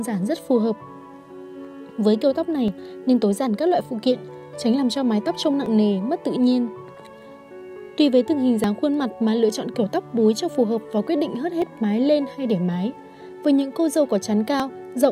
giản rất phù hợp. Với kiểu tóc này nên tối giản các loại phụ kiện, tránh làm cho mái tóc trông nặng nề, mất tự nhiên. Tùy với từng hình dáng khuôn mặt mà lựa chọn kiểu tóc búi cho phù hợp và quyết định hớt hết mái lên hay để mái. Với những cô dâu có chán cao, rộng